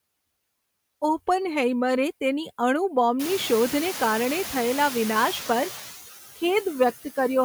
ઓપનહેઇમરે તેની અણુ બોમ્બની શોધને કારણે થયેલા વિનાશ પર ખેદ વ્યક્ત કર્યો